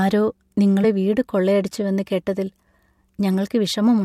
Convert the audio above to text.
ആരോ നിങ്ങളുടെ വീട് കൊള്ളയടിച്ചുവെന്ന് കേട്ടതിൽ ഞങ്ങൾക്ക് വിഷമമുണ്ട്.